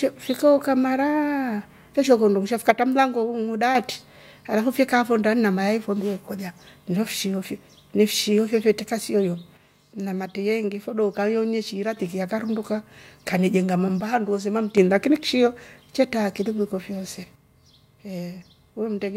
fikooka maraaa vesholwa undushwa fikatra mlango uluuatri, fika kaa fo ndani na mayai fo vyekola ndo fshiofo ni fshiyo fyetretre kasi yoyo na matreye eengi fo dooka yo neshiira tiki yakarunduka kane jenga mammba handu kwetre matri lakini kshiyo chetre akili kuliko fyoose eeh huyu ndege